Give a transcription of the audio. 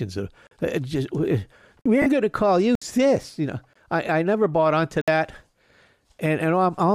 uh, uh just, uh, we're going to call you sis, you know. I, I never bought onto that. And, and all, all